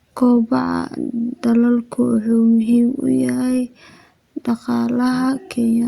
Kobaca dalaggu wuxuu muhiim u yahay dhaqaalaha Kenya.